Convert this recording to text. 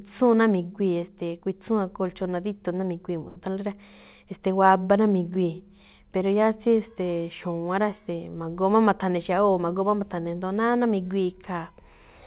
kuítsúun ná mi̱guii̱, ste̱e̱, kuitsúun akolchonadíto̱ ná mi̱guii̱ mu̱ꞌthánlóꞌ rá, e̱ste̱ waba ná mi̱guii̱. Pero yáá tsí, ste̱e̱, xu̱wán rá, e̱ste̱e̱, ma̱goo máꞌ ma̱tha̱ne̱ xiawoo̱, ma̱goo máꞌ ma̱tha̱ne̱, sndo náá ná mi̱guii̱ khaa̱.